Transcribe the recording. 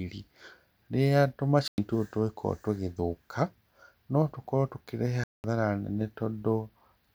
Rĩrĩa tũmacini tũtũ tũngĩkorwo tũgĩthũka, no tũrehe hathara nene tondũ